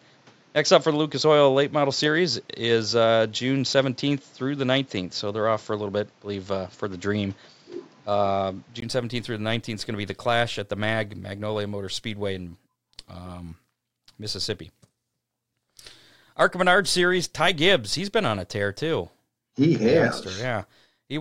Next up for the Lucas Oil Late Model Series is uh, June 17th through the 19th. So they're off for a little bit, I believe, uh, for the Dream. Uh, June 17th through the 19th is going to be the Clash at the Mag, Magnolia Motor Speedway in um, Mississippi. ARCA Series, Ty Gibbs. He's been on a tear, too. He has. Monster, yeah. He